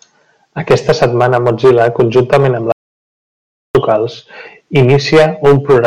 Aquesta setmana Mozilla, conjuntament amb locals, inicia un